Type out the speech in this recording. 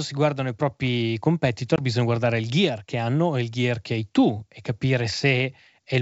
si guardano i propri competitor bisogna guardare il gear che hanno e il gear che hai tu e capire se è il